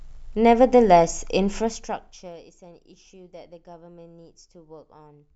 nevertheless infrastructure is an issue that the government needs to work on